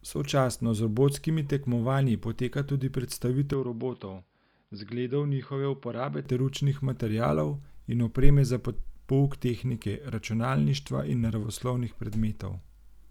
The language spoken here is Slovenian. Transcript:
Sočasno z robotskimi tekmovanji poteka tudi predstavitev robotov, zgledov njihove uporabe ter učnih materialov in opreme za pouk tehnike, računalništva in naravoslovnih predmetov.